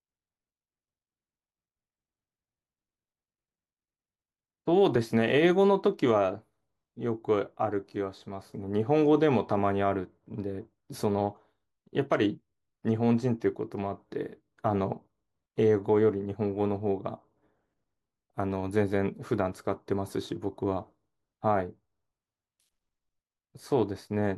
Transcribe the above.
そうですね。英語の時はよくある気がしますね。日本語でもたまにあるんで、その、やっぱり日本人っていうこともあって、あの、英語より日本語の方が、あの、全然普段使ってますし、僕は。はい。そうですね。